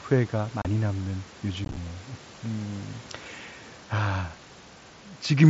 후회가 많이 남는 요즘이에요. 음, 아,